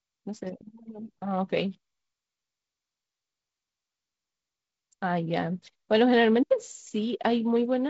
no sé? Ah, ok. Ah, ya. Bueno, generalmente sí hay muy